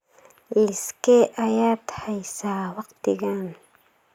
Liiskee ayaad haysaa wakhtigan?